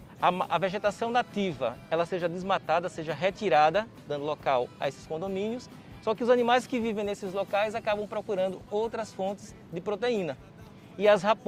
a, a, vegetação nativa ela seja desmatada, seja retirada, dando local a esses condomínios, só que os animais que vivem nesses locais acabam procurando outras fontes de proteína. E as